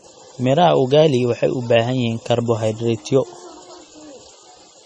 Midhaha ugali waxay u baahan yihiin karbohaydraytyo.